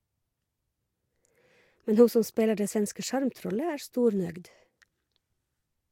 Men ho som spelar det svenske sjarmtrollet er stornøgd.